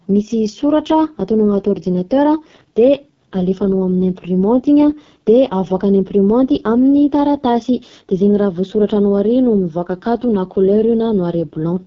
misy soratra ataonao anaty ordinateura, de alefanao amin'ny imprimante iny an, de avoakan'ny imprimanty amin'ny taratasy de zegny raha voasoratra anao ary no mivoaka akato na couleur io na noir et blanc.